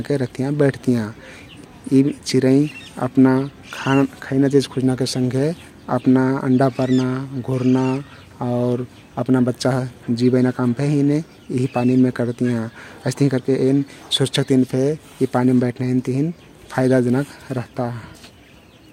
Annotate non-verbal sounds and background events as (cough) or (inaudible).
बनाके रहतियाँ बैठतियाँ । यी चिरैं (noise) अपना खाना (noise) खैना चिझ खुज्नाके संघे अपना अण्डा पर्ना (noise) घुर्ना आउर अपना बच्चा जिबैना काम फे एने यीही पानीमे करतियाँ । अइस्तहिंकरके एन सुरक्षक तहिन फे यी पानीम बैठना एन तहिन फइदाजनक रहता ।